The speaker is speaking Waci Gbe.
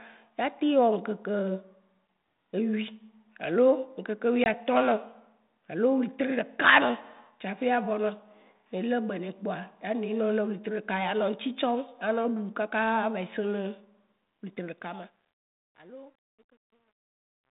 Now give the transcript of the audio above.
ateŋ wɔ ŋ'keke éwi. Alo ŋ'keke wuiatɔ̃ nɔ. alo wétri ɖéka nɔ, tsaĎ a vɔ nɔ. Elébénè kpoa, aninɔ né wétri ɖeka yea, anɔ ŋ'tsi tsɔ̃. A nɔ ɖu kaka va yi sĩ nɛ wétri ɖeka ma. Alo, ŋ'keke éwo.